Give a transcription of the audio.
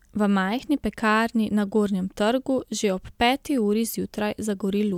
V majhni pekarni na Gornjem trgu že ob peti uri zjutraj zagori